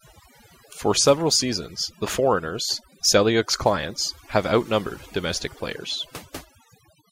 For several seasons, the foreigners, Selyuk's clients, have outnumbered domestic players.